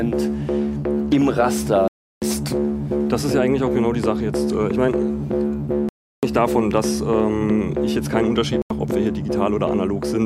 im Raster ist das ist ja eigentlich auch genau die Sache jetzt. Äh, ich meine, davon, dass ähm, ich jetzt keinen Unterschied mache, ob wir hier digital oder analog sind,